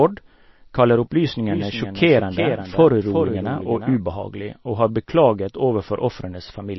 Orde kaller opplysningene «sjokkerende, foruroligende og ubehagelig», og har beklaget overfor ofrenes